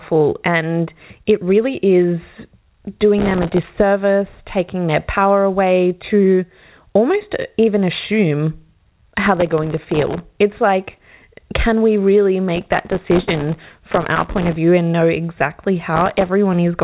powerful. And it really is doing them a disservice, taking their power away to almost even assume how they're going to feel. It's like, can we really make that decision from our point of view and know exactly how everyone is